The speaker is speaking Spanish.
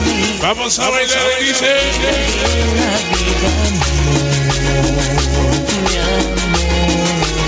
Vamos a bailar hoy dice.